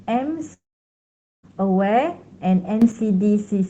M C AWARE and N C D C